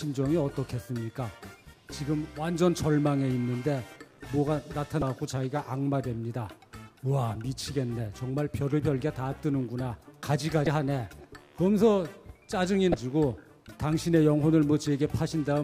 심정이 어떻겠습니까? 지금 완전 절망에 있는데 뭐가 나타나갖고 자기가 악마 됩니다. 우와 미치겠네. 정말 별의 별게 다 뜨는구나. 가지가지하네. 그러면서 짜증이 나가지고 당신의 영혼을 뭐 제게 파신 다음